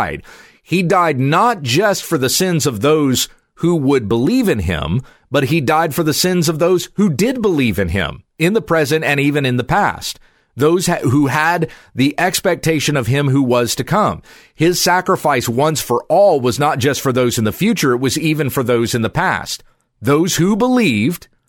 He died not just for the sins of those who would believe in Him, but He died for the sins of those who did believe in Him in the present and even in the past. Those who had the expectation of him who was to come. His sacrifice once for all was not just for those in the future, it was even for those in the past. Those who believed,